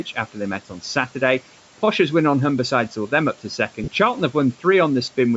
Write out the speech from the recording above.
after they met on Saturday. Poshers win on Humberside saw them up to second. Charlton have won three on the spin